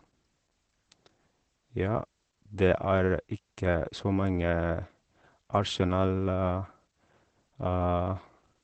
Ja, det er ikke så mange Arsenalfan